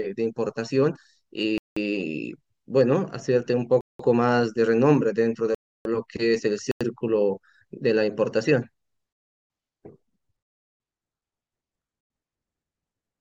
de importación y, bueno, hacerte un poco más de renombre dentro de lo que es el círculo de la importación.